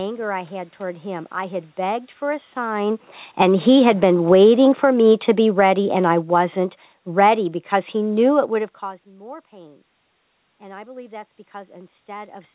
anger I had toward him. I had begged for a sign, and he had been waiting for me to be ready, and I wasn't ready because he knew it would have caused more pain. And I believe that's because instead of